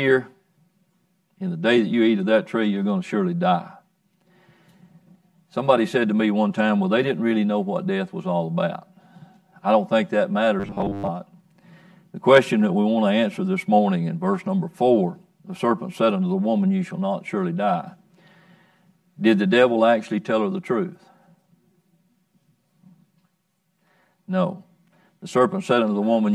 here, in the day that you eat of that tree, you're going to surely die. Somebody said to me one time, Well, they didn't really know what death was all about. I don't think that matters a whole lot. The question that we want to answer this morning in verse number four the serpent said unto the woman, You shall not surely die. Did the devil actually tell her the truth? No. The serpent said unto the woman,